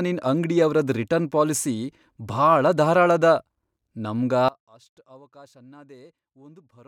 ಅಂಗ್ಡಿಯವ್ರದ್ return policy ಭಾಳ ಧಾರಾಳದ, ನಮ್ಗ